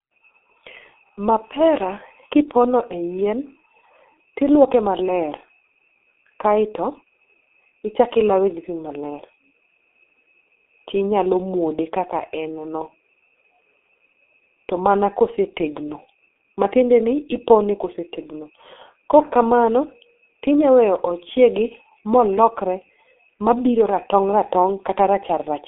Mapera kipono e yien tilwoke maler, kaeto ichakilawe gi pi maler. Tinyalo muode kaka en no, to mana kosetegno, matiende ni ipone kosetegno. Kok kamano, tinyaweyo ochiegi molokre mabiro ratong' ratong' kata rachar